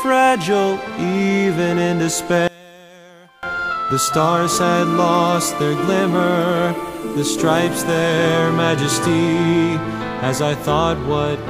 fragile, even in despair. The stars had lost their glimmer, the stripes their majesty. As I thought, what